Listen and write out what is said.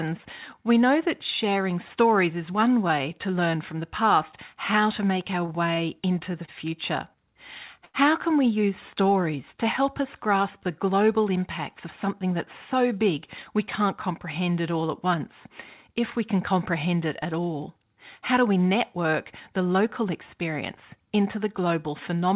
we know that sharing stories is one way to learn from the past how to make our way into the future. How can we use stories to help us grasp the global impacts of something that's so big we can't comprehend it all at once, if we can comprehend it at all? How do we network the local experience into the global phenomenon